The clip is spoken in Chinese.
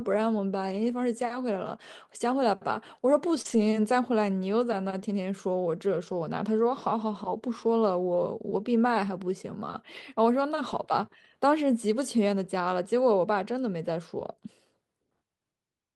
不让我们把联系方式加回来了，先回来吧。我说不行，再回来你又在那天天说我这说我那。他说好好好，不说了，我我闭麦还不行吗？然后我说那好吧。当时极不情愿的加了，结果我爸真的没再说。